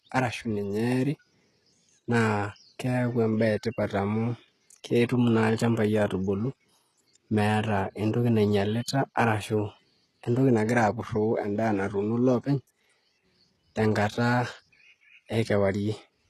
arashu ninye eeri naa keeku embaye etipat amu ketum naa ilchambaai aatubulu meeta entoki nainyialita arashu entoki nagiraapurroo endaa natuuno iloopeny tenkata ekewarie.